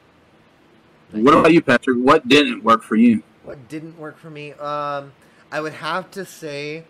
Thank what you. about you, Patrick? What didn't work for you? What didn't work for me? Um, I would have to say